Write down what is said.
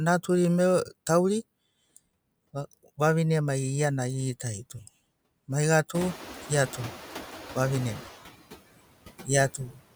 naturi meror tauri vavine maigeri giana egitarito maiga tu giatu vavinena giatu